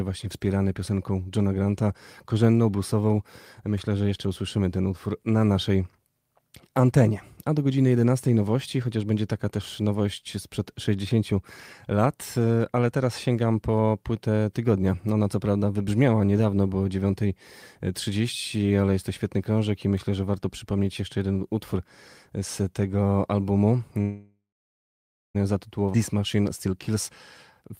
właśnie wspierany piosenką Johna Granta, korzenną, bluesową. Myślę, że jeszcze usłyszymy ten utwór na naszej antenie. A do godziny 11 nowości, chociaż będzie taka też nowość sprzed 60 lat, e, ale teraz sięgam po płytę tygodnia. No, ona co prawda wybrzmiała niedawno, bo 9.30, ale jest to świetny krążek i myślę, że warto przypomnieć jeszcze jeden utwór z tego albumu e, zatytułowanego This Machine Still Kills